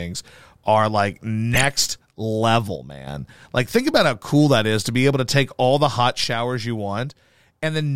things are like next level, man. Like, think about how cool that is to be able to take all the hot showers you want and then